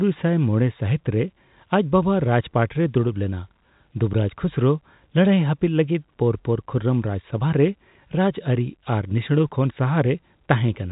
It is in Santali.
ᱛᱩᱨᱩᱭᱥᱟᱭ ᱢᱚᱲᱮ ᱥᱟᱹᱦᱤᱛᱨᱮ ᱟᱪ ᱵᱟᱵᱟ ᱨᱟᱡᱽᱯᱟᱴᱨᱮ ᱫᱩᱲᱩᱯ ᱞᱮᱱᱟ ᱾ ᱡᱩᱵᱚᱨᱟᱡᱽ ᱠᱷᱩᱥᱨᱩᱨ ᱞᱟᱹᱲᱦᱟᱹᱭ ᱦᱟᱹᱯᱤᱫ ᱞᱟᱹᱜᱤᱫ ᱯᱚᱨᱯᱚᱨ ᱠᱷᱩᱨᱨᱚᱢ ᱨᱟᱡᱽᱥᱚᱵᱷᱟ ᱨᱮ ᱨᱟᱡᱽᱟᱹᱨᱤ ᱟᱨ ᱱᱤᱥᱲᱟᱹᱣ ᱠᱷᱚᱱ ᱥᱟᱦᱟᱨᱮ ᱛᱟᱸᱦᱮ ᱠᱟᱱᱟᱭ